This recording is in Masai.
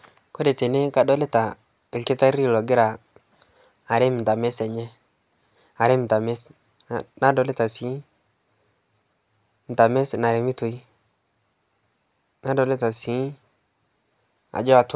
kore tene kadolita ilkitari logira arem ntamis enye, arem ntamis nadolita sii ntamis naremitoi, nadolita sii ajo atua